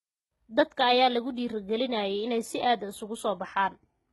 Dadka ayaa lagu dhiirigeliyay inay si aad ah isugu soo baxaan.